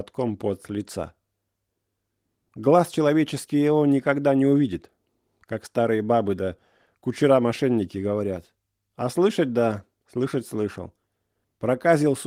платком пот лица. Глаз человеческий его никогда не увидит, как старые бабы да кучера-мошенники говорят. А слышать, да, слышать слышал. Проказил,